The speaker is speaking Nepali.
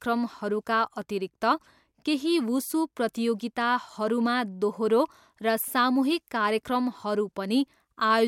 कार्यक्रमहरूका अतिरिक्त केही वुसू प्रतियोगिताहरूमा दोहोरो र सामूहिक कार्यक्रमहरू पनि